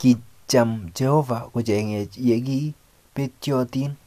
Kicham Jehovah kochengech ye kigi betyotin